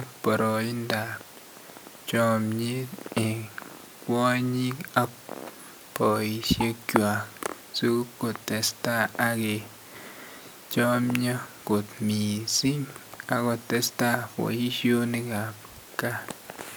boroindap chomiet en kwonyik ak boisiek kwak asi kotestai kechomyo kot mising ako testai boisionik ab gaa